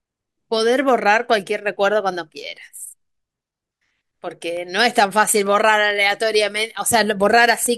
Poder borrar cualquier recuerdo cuando quieras, porque no es tan fácil borrar aleatoriamente, o sea, borrar así